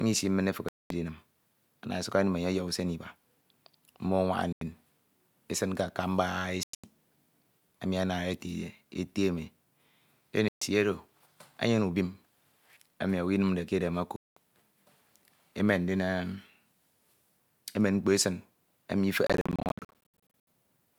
mmo isi mmin efik edinim ana esuk enim enye ọyọhọ usen iba mmo anwaña ndin esin ke akamba esi emi anade ete etem den esi oro enyone ubim emi owu inimde ke edem oko emen mkpo esin emi ifehede mmon oro